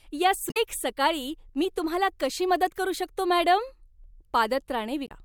या सुरेख सकाळी मी तुम्हाला कशी मदत करू शकतो, मॅडम? पादत्राणे विकणारा